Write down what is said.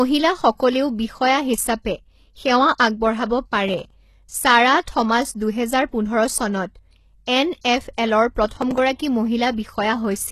মহিলাসকলেও বিষয়া হিচাপে সেৱা আগবঢ়াব পাৰে ছাৰা থমাছ দুহেজাৰ পোন্ধৰ চনত এন এফ এলৰ প্ৰথমগৰাকী মহিলা বিষয়া হৈছিল।